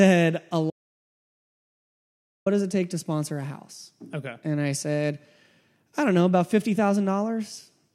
said, A what does it take to sponsor a house?" Okay. And I said, "I don't know, about fifty thousand dollars."